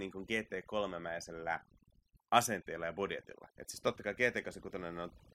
niin kuin GT3-mäisellä asenteella ja budjetilla. Et siis totta kai GT86 on